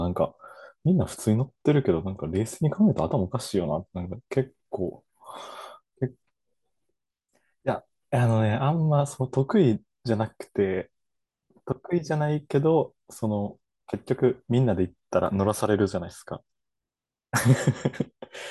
なんか、みんな普通に乗ってるけど、なんか冷静に考えたら頭おかしいよな。なんか結構、けいや、あのね、あんまその得意じゃなくて、得意じゃないけど、その、結局みんなで行ったら乗らされるじゃないですか。